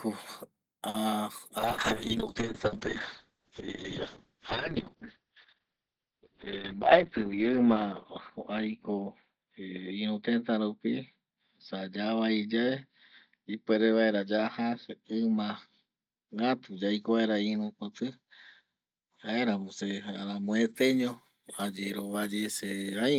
ko aja iru tëtape ˂hesitation˃ año pe ˂hesitation˃ mbaeti vi ima aiko ˂hesitation˃ iru tëta rupi esa yavai yae ipuere vaera yaja ima gätu yaiko vaera iru jaeramo se aramueteño ayerovaye se aï